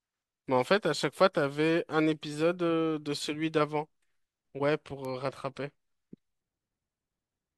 Mais en fait, à chaque fois, t'avais un épisode euh, de celui d'avant. Ouais, pour euh, rattraper.